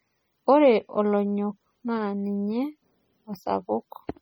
Ore olonyok naa ninye osampuk.